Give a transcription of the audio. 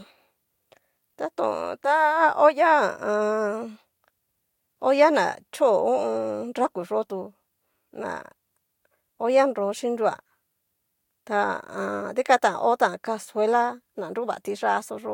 taton ta olla ha a an. olla na cho ho o on. nraku yó tu na olla nro xhinrua, ta ha a an dikan tan hotan casuela na nruva tiya'a xo yó